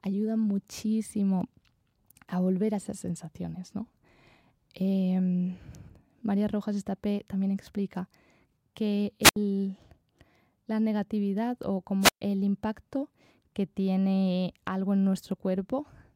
ayuda muchísimo a volver a esas sensaciones, ¿no? Em, María Rojas Estapé también explica que la negatividad o como el impacto que tiene algo en nuestro cuerpo